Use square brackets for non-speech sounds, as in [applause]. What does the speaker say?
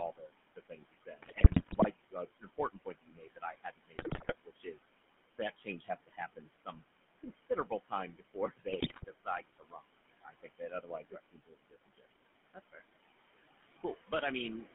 all the the things you said, and like uh, an important point that you made that I hadn't made earlier, which is that change has to happen some considerable time before [laughs] they decide to run. I think that otherwise it right. seems a little disingenuous. Right. That's fair. Cool, but I mean,